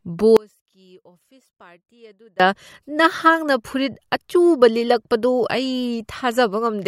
ꯕꯣꯁꯀꯤ ꯑꯗꯨꯗ ꯅꯍꯥꯛꯅ ꯐꯨꯔꯤꯠ ꯑꯆꯨꯕ ꯂꯤꯠꯂꯛꯄꯗꯨ ꯑꯩ ꯊꯥꯖꯕ ꯉꯝꯗꯦ